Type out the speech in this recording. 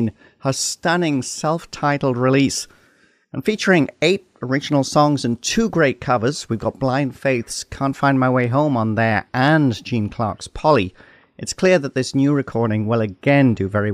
her stunning self titled release. And featuring eight original songs and two great covers, we've got Blind Faith's Can't Find My Way Home on there and Gene Clark's Polly. It's clear that this new recording will again do very